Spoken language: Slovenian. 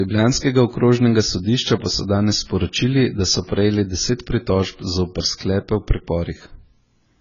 ljubljanskega okrožnega sodišča pa so danes sporočili, da so prejeli deset pritožb zoper sklepe o priporih.